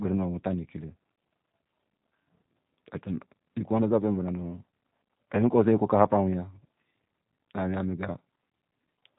apera ni nya iyowu ta nu ikele, iku onu isi pa bun rewu si osi nye ku oka habu awuji nu ha huwyi mega,